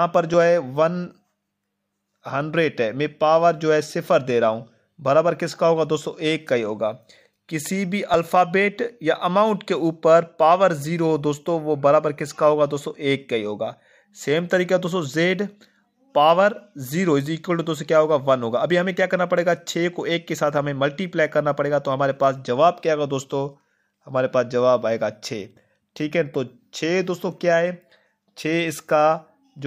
पर जो है वन हंड्रेड है मैं पावर जो है सिफर दे रहा हूँ बराबर किसका होगा दोस्तों एक का ही होगा किसी भी अल्फ़ाबेट या अमाउंट के ऊपर पावर ज़ीरो दोस्तों वो बराबर किसका होगा दोस्तों एक का ही होगा सेम तरीका दोस्तों Z power zero is equal to दोस्तों क्या होगा वन होगा अभी हमें क्या करना पड़ेगा छः को एक के साथ हमें मल्टीप्लाई करना पड़ेगा तो हमारे पास जवाब क्या होगा दोस्तों हमारे पास जवाब आएगा छः ठीक है तो छः दोस्तों क्या है छः इसका